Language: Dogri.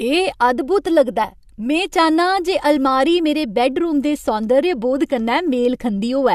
एह् अद्भुत लगदा ऐ! में चाह्न्नां जे अलमारी मेरे बैड्डरूम दे सौंदर्यबोध कन्नै मेल खंदी होऐ।